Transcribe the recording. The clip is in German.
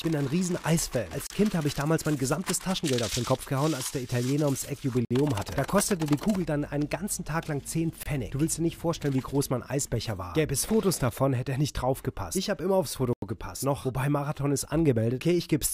bin ein riesen Eisfan. Als Kind habe ich damals mein gesamtes Taschengeld auf den Kopf gehauen, als der Italiener ums Eck Jubiläum hatte. Da kostete die Kugel dann einen ganzen Tag lang 10 Pfennig. Du willst dir nicht vorstellen, wie groß mein Eisbecher war. Gäbe es Fotos davon, hätte er nicht draufgepasst. Ich habe immer aufs Foto gepasst. Noch, wobei Marathon ist angemeldet. Okay, ich geb's